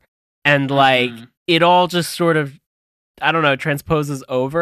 and, like, mm-hmm. it all just sort of, I don't know, transposes over.